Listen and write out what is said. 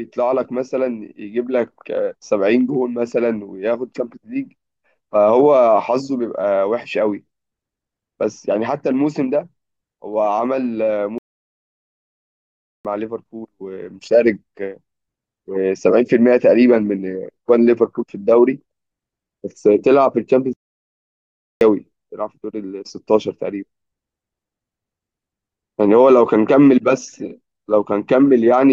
بيطلع لك مثلا يجيب لك آه، 70 جون مثلا وياخد تشامبيونز ليج فهو حظه بيبقى وحش قوي بس يعني حتى الموسم ده هو عمل آه، مع ليفربول ومشارك آه، 70% تقريبا من اجوان ليفربول في الدوري بس طلع في الشامبيونز قوي طلع في دور ال 16 تقريبا يعني هو لو كان كمل بس لو كان كمل يعني